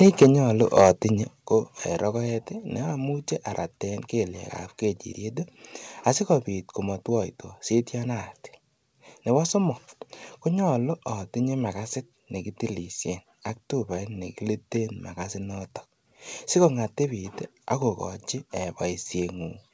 karik chenyolu otinye ko ee rokoet ii neyoche araten keliekab kejiriet ii asikobit komotwoitwo sition atil, nebo somok konyolu otinye makasit ne kitilisien ak tupait ne kitilen makasinoton sikongatibit ii ak kokojin boisiengung